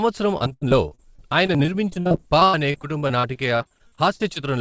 సంవత్సరం అంతంలో ఆయన నిర్మించిన 'పా' అనే కుటుంబ నాటకీయ హస్య చిత్రంలోనూ